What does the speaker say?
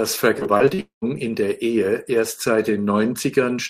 dass Vergewaltigung in der Ehe erst seit den Neunzigern